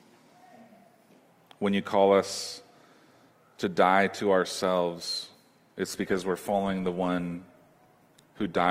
When you call us to die to ourselves, it's because we're following the one who died